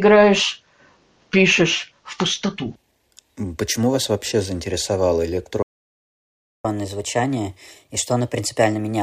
играешь, пишешь в пустоту. Почему вас вообще заинтересовало электронное звучание и что оно принципиально меняло?